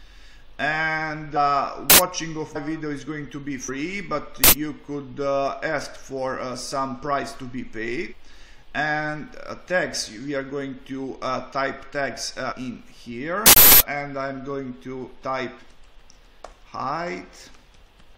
and watching of video is going to be free but you could ask for some price to be paid and uh, tags we are going to uh, type tags uh, in here uh, and I'm going to type height